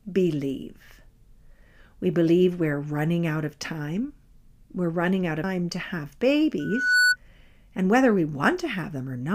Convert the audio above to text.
believe. We believe we're running out of time. We're running out of time to have babies. And whether we want to have them or